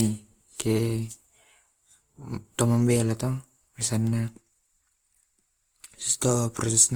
ke tomambela to habis to keprosesna.